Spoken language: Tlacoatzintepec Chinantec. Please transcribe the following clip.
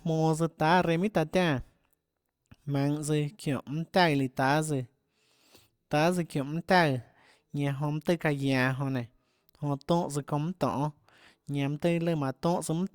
jmonås táâs çounã reã minhà taã tiánã jmaønhå tsøã çiónhå mønâ taùã lùã táâ tsøã táâ tsøã çiónhå mønâ taùã ñanã jonã mønâ tøhê çaã guianå jonã nénå jonã tónhã tsøã